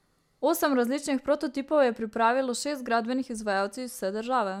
Osem različnih prototipov je pripravilo šest gradbenih izvajalcev iz vse države.